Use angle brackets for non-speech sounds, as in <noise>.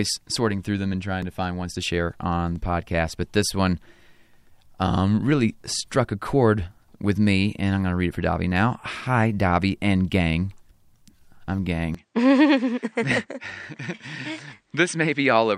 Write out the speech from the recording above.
sorting through them and trying to find ones to share on the podcast. But this one um, really struck a chord with me, and I'm going to read it for Davi now. Hi, Davi and gang. I'm gang. <laughs> this may be all over